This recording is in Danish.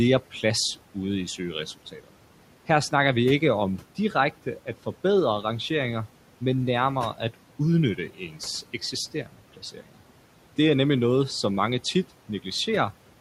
mere plads ude i søgeresultaterne. Her snakker vi ikke om direkte at forbedre rangeringer, men nærmere at udnytte ens eksisterende placeringer. Det er nemlig noget, som mange tit negligerer,